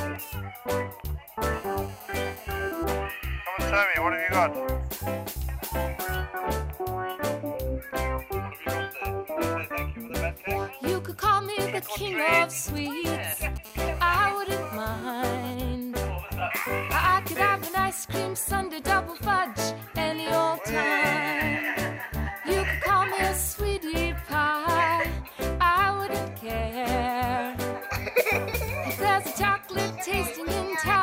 God. You could call me the king of sweets. I wouldn't mind. I could have an ice cream sundae, double fudge, any old time. You could call me a sweetie.